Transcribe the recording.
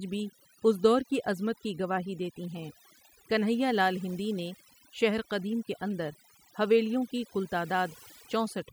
بھی اس دور کی عظمت کی گواہی دیتی ہیں کنہیا لال ہندی نے شہر قدیم کے اندر حوایلیوں کی کل تعداد چونسٹھ